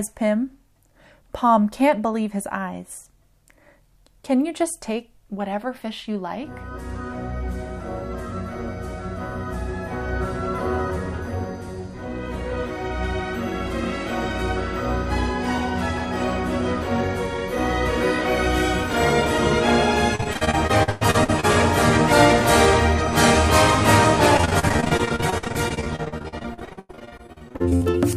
Pim. Pom can't believe his eyes. Can you just take whatever fish you like?